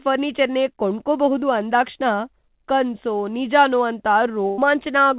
ಫರ್ನೀಚರ್‌ನೇ ಕೊಂಡ್ಕೊಬಹುದು ಅಂದಾಕ್ಷಣ ಕನ್ಸೋ ನಿಜಾನೋ ಅಂತ ರೋಮಾಂಚನ